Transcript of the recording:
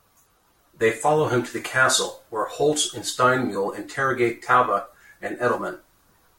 They follow him to the castle, where Holtz and Steinmuhl interrogate Talbot and Edelmann.